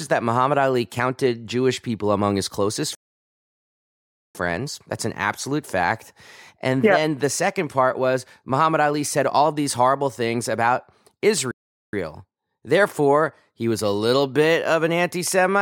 is that Muhammad Ali counted Jewish people among his closest friends. That's an absolute fact. And yeah. then the second part was Muhammad Ali said all these horrible things about Israel. Therefore, he was a little bit of an anti Semite